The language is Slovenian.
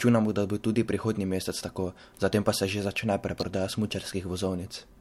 Računamo, da bo tudi prihodnji mesec tako, zatem pa se že začne predprodaja smučarskih vozovnic.